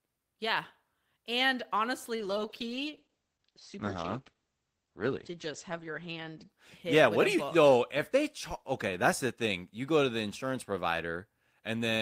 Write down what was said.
Yeah, and honestly, low key, super uh-huh. cheap. Really? To just have your hand Yeah. what do you? Book. Yo, if they cho- okay, that's the thing. You go to the insurance provider, and